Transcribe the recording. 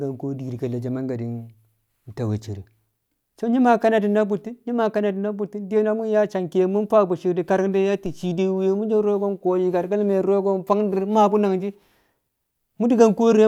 di̱ kuwo dir ke̱lle̱ she̱ di̱ ta we̱ cere, so̱ nyi̱ maa kanadi̱ na bṵtti̱n maa kanadi̱ bu̱ttɪn di̱ye̱n mṵ yaa ki̱ye̱m mu̱ faa bṵ shi̱i̱r kari̱ng de̱ yatti̱ cii de̱ mwi̱ye̱ mṵ so̱ du̱ro̱ nkṵwo̱ nyi̱karke̱l me̱, dṵro̱ fang di̱r maa bu̱ nangshi̱, mṵ ka di̱re̱